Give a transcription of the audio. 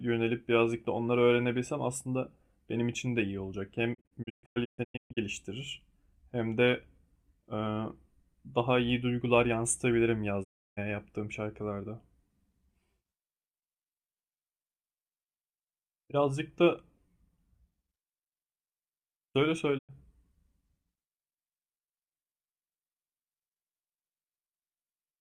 yönelip birazcık da onları öğrenebilsem aslında benim için de iyi olacak. Hem müzikal yeteneğimi geliştirir hem de e, daha iyi duygular yansıtabilirim yazdığım veya yaptığım şarkılarda. Birazcık da Söyle söyle.